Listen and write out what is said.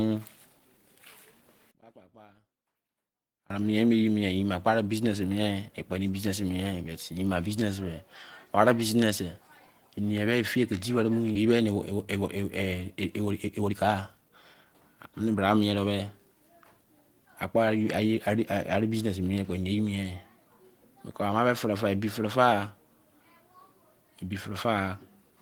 mu kpa kpa nwe ye mie kpo business mien ye aru business eniye me ifie fee di bu iye were kai a emene mu bra mene beh aru business mein ebi fere fene